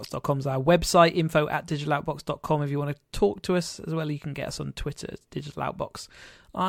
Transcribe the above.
is our website, info at digitaloutbox.com. If you want to talk to us as well, you can get us on Twitter, digitaloutbox. I